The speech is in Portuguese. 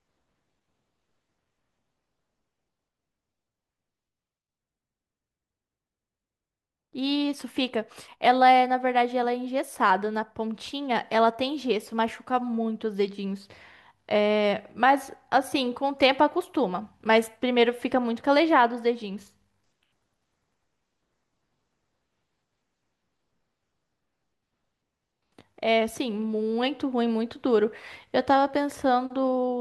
Isso fica. Ela é, na verdade, ela é engessada. Na pontinha, ela tem gesso, machuca muito os dedinhos. É, mas, assim, com o tempo acostuma. Mas primeiro fica muito calejado os dedinhos. É, sim, muito ruim, muito duro. Eu tava pensando.